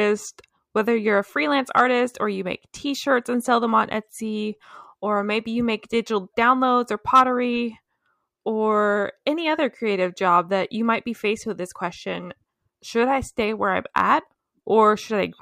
artist, whether you're a freelance artist or you make t shirts and sell them on Etsy or maybe you make digital downloads or pottery or any other creative job that you might be faced with this question should I stay where I'm at or should I